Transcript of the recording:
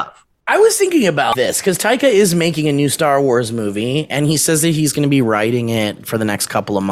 I was thinking about this because Taika is making a new Star Wars movie, and he says that he's going to be writing it for the next couple of